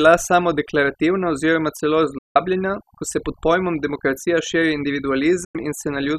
bila samo deklarativna oziroma celo zlorabljena, ko se pod pojmom demokracija širi individualizem in se na